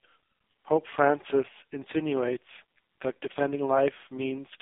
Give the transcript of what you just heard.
Pope Francis insinuates that defending life means